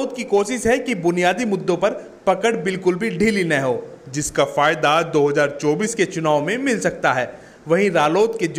की कोशिश है कि बुनियादी मुद्दों पर पकड़ बिल्कुल भी ढीली न हो जिसका फायदा 2024 के चुनाव में मिल सकता है वहीं रालोद के